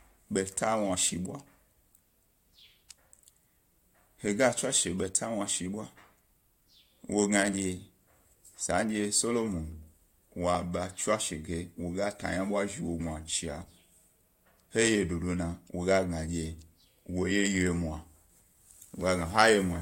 waashi bwa me tswashe beta wnashi bwa, wo gna dye, sandye solomuu wo ḃâ tswashe ge wo ga tayna bwa zhi wo gnacha dye wo kni, he dodo na, wo ga dye wo ye wyimwa, wo ga gna he wyimwa